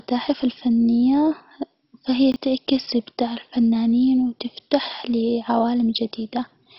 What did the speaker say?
المتاحف الفنية فهي تعكس إبداع الفنانين، وتفتح لي عوالم جديدة،